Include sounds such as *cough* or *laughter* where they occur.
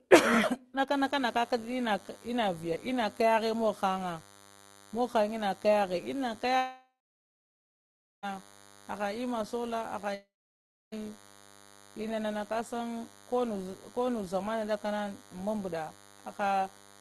*noise* dakkana kanna kakadahan viya enna kayahe mugghan ga enna kayahe na aha emma sola aha li enna kashan konu zama zaman dakana mbambada aha